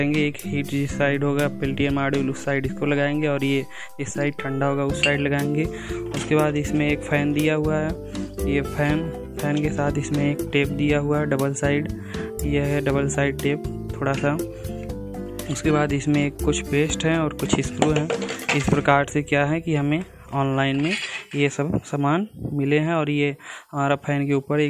रहेंगे एक हीट जिस साइड होगा पेल्टियम आर्ड्यूल उस साइड इसको लगाएंगे और ये इस साइड ठंडा होगा उस साइड लगाएंगे उसके बाद इसमें एक फ़ैन दिया हुआ है ये फैन फैन के साथ इसमें एक टेप दिया हुआ है डबल साइड यह है डबल साइड टेप थोड़ा सा उसके बाद इसमें कुछ पेस्ट हैं और कुछ स्क्रू हैं इस प्रकार से क्या है कि हमें ऑनलाइन में ये सब सामान मिले हैं और ये हमारा फ़ैन के ऊपर एक